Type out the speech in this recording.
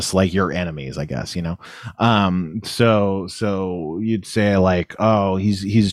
like your enemies i guess you know um so so you'd say like oh he's he's